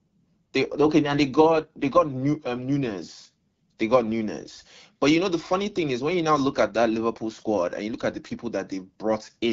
They okay, and they got they got new um, Nunez. They got Nunez. But you know the funny thing is when you now look at that Liverpool squad and you look at the people that they've brought